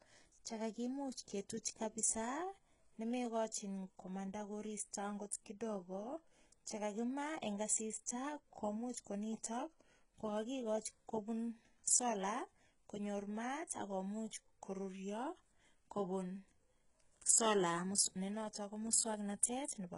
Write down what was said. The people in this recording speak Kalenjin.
che kagimuch ketuch kabisa, ne moigochin komanda koristo agot kidogo che kagima en asista komuch konito kogokichu kobun solar konyor maat ak komuch koruryo kobun solar ne noto ko moswoknotet nebo